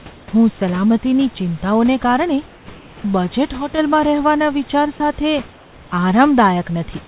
હું સલામતીની ચિંતાઓને કારણે બજેટ હોટલમાં રહેવાના વિચાર સાથે આરામદાયક નથી.